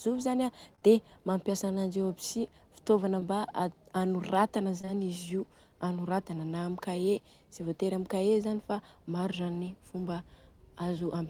zovy zany a dia mampiasa ananjy io aby si, fitôvana mba anoratana zany izy io, anoratana na amin'ny cahier, tsy vôtery amin'ny cahier zany an fa maro zany an fomba azo